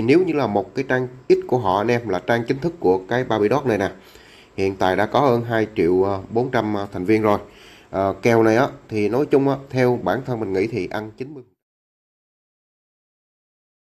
nếu như là một cái trang ít của họ anh em là trang chính thức của cái Barbie Dot này nè hiện tại đã có hơn 2 triệu 400 thành viên rồi à, kèo này á thì nói chung á, theo bản thân mình nghĩ thì ăn 90 phần trăm nha à, tại vì à, cái đồng coin